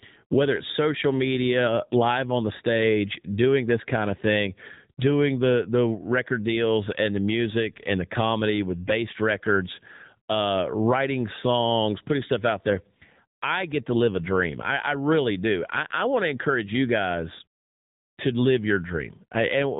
Whether it's social media, live on the stage, doing this kind of thing, doing the the record deals and the music and the comedy with based records, uh, writing songs, putting stuff out there. I get to live a dream. I, I really do. I, I want to encourage you guys to live your dream. And